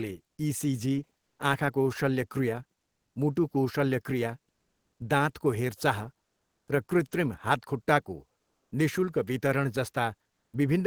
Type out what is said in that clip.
ECG, आँखाको शल्यक्रिया, मुटुको शल्यक्रिया, दाँतको हेरचाह र कृत्रिम हातखुट्टाको निःशुल्क वितरण जस्ता विभिन्न